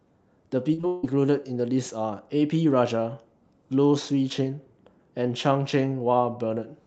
The People included in The list Are A P Rajah Low Swee Chen and Chan Cheng Wah Bernard